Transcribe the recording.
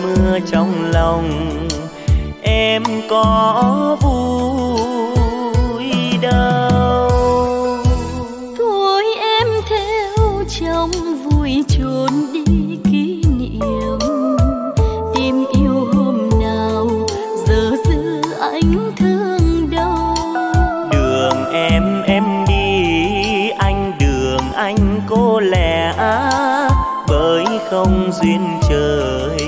lòng em có vui